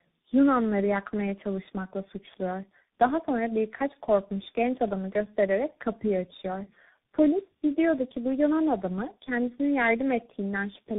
Yunanları yakmaya çalışmakla suçluyor. Daha sonra birkaç korkmuş genç adamı göstererek kapıyı açıyor. Polis videodaki bu Yunan adamı kendisine yardım ettiğinden